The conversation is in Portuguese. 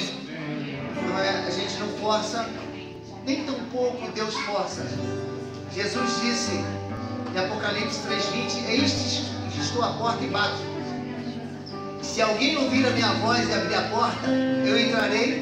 Não é, a gente não força, nem tão pouco Deus força. Jesus disse em Apocalipse 3,20: Eis que estou à porta e bato. Se alguém ouvir a minha voz e abrir a porta, eu entrarei